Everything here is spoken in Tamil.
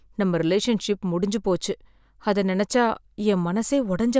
நம்ம ரிலேஷன்ஷிப் முடிஞ்சு போச்சு, அத நினைச்சா என் மனசே ஒடஞ்ச